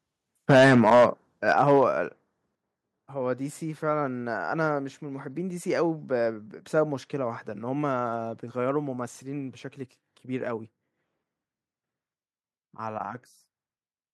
فاهم اه اهو هو دي سي فعلا انا مش من محبين دي سي قوي بسبب مشكله واحده ان هما بيغيروا ممثلين بشكل ك- كبير قوي على عكس